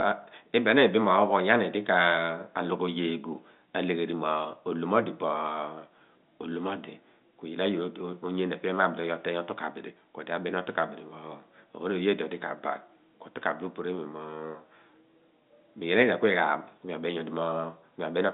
mo ophon pho onyani di ka logh oge eeguhb ku a'bile alegher mo olhom mo di po olhom odi. Ku yoor onyeene epe ema abidi onghi oteeny oto kabidi. Kuodi aḇeni oto pho ka bidi mo o phon phọ oye di odi kabaạl kuoto kabidi u'puru imi, mo ii yaal anyina